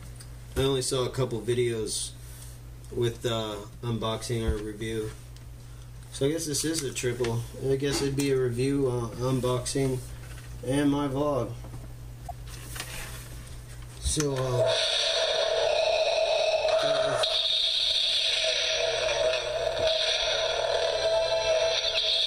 I only saw a couple videos with uh, unboxing or review. So I guess this is a triple. I guess it'd be a review, uh, unboxing, and my vlog. So, uh,